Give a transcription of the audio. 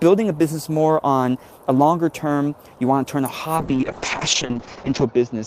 building a business more on a longer term, you want to turn a hobby, a passion into a business,